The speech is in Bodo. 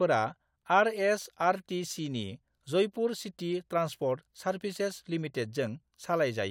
आर.एस.आर.टी.सी.नि जयपुर सिटी ट्रान्सपर्ट सार्भिसेज लिमिटेडजों सालायजायो।